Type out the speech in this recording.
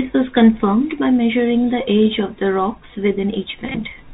was confirmed by measuring the ages of the rocks within each band.